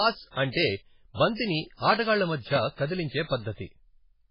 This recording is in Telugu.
పాస్ అంటే బంతిని ఆటగాళ్ల మధ్య కదిలించే పద్ధతి.